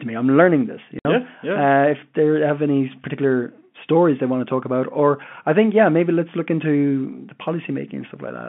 to me. I'm learning this, you know. Yeah, yeah. Uh, if they have any particular stories they want to talk about, or I think yeah maybe let's look into the policy making and stuff like that.